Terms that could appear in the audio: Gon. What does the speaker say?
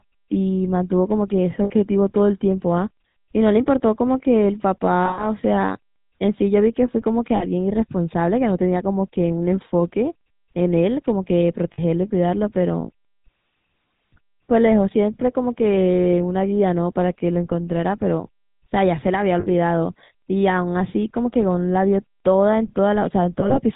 y mantuvo como que ese objetivo todo el tiempo, ¿ah? Y no le importó como que el papá, o sea, en sí yo vi que fue como que alguien irresponsable que no tenía como que un enfoque en él, como que protegerlo y cuidarlo, pero pues le dejó siempre como que una guía, ¿no? Para que lo encontrara, pero, o sea, ya se la había olvidado. Y aún así, como que Gon la dio toda en toda la, o sea, en todos los